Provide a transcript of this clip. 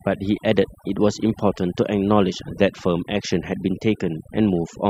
but he added it was important to acknowledge that firm action had been taken and move